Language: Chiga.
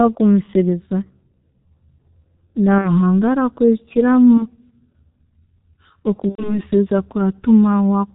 waagumisiriza na Ruhanga arakwiijukiramu. Okugumisiriza kuratuma wakora